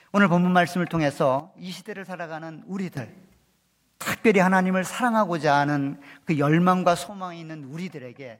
오늘 본문 말씀을 통해서 이 시대를 살아가는 우리들, 특별히 하나님을 사랑하고자 하는 그 열망과 소망이 있는 우리들에게